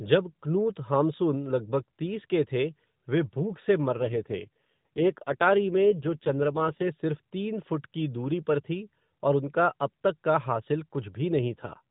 जब, Knut Hamsun लगभग तीस के थे, वे भूख से मर रहे थे, एक अटारी में जो, चन्द्रमा से सिर्फ़, तीन फ़ुट की दूरी पर थी, और उनका, अब तक का हासिल कुछ भी नहीं था